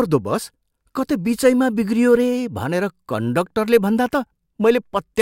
बस कतै बिचैमा बिग्रियो रे भनेर कन्डक्टरले भन्दा त मैले पत्याउनै